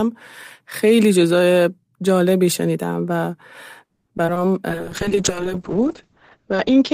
خیلی جزای جالبی شنیدم و برام خیلی جالب بود و اینکه